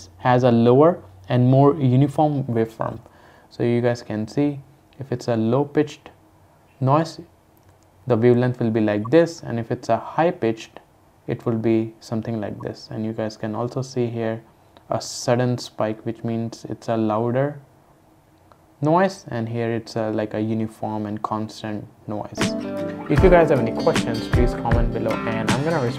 has a lower and more uniform waveform. So you guys can see if it's a low-pitched noise, the wavelength will be like this and if it's a high-pitched, it will be something like this and you guys can also see here a sudden spike which means it's a louder noise and here it's a, like a uniform and constant noise if you guys have any questions please comment below and i'm gonna